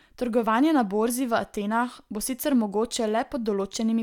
Trgovanje na borzi v Atenah bo sicer mogoče le pod določenimi